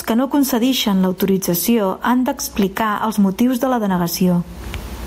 que no concedixen l'autorització han d'explicar els motius de la denegació.